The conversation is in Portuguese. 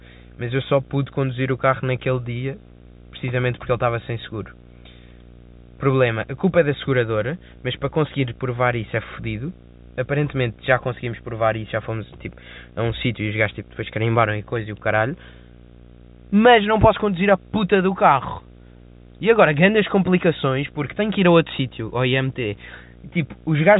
mas eu só pude conduzir o carro naquele dia, precisamente porque ele estava sem seguro. Problema, a culpa é da seguradora, mas para conseguir provar isso é fodido. Aparentemente já conseguimos provar isso, já fomos tipo a um sítio e os gajos tipo, depois carimbaram e coisa e o caralho mas não posso conduzir a puta do carro. E agora, grandes complicações, porque tenho que ir a outro sítio, ao IMT. Tipo, os gajos